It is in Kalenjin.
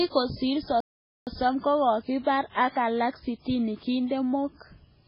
kosir 30 kokokipar ak alak sitini kiden mook